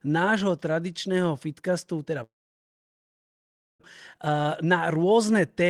nášho tradičného fitcastu, teda na rôzne